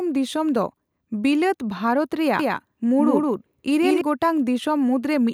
ᱫᱤᱥᱚᱢ ᱫᱚ ᱵᱤᱞᱟᱹᱛ ᱵᱷᱟᱨᱚᱛ ᱨᱮᱭᱟᱜ ᱢᱩᱬᱩᱫ ᱤᱨᱟᱹᱞ ᱜᱚᱴᱟᱝ ᱫᱤᱥᱚᱢ ᱢᱩᱫᱽ ᱨᱮ